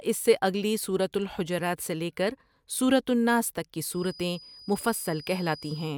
اس سے اگلی سورۃ الحجرات سے لے کر سورۃ الناس تک کی سورتیں مفصل کہلاتی ہیں ۔